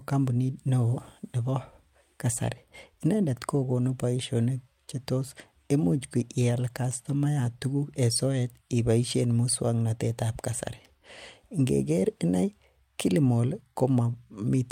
kampunit neoo nebo kasari inendet ko konu boisionik chetos imuch ial castomayat tuguk en soet iboisien muswongnotet ab kasari, ngeker inei Kilimall ko momiten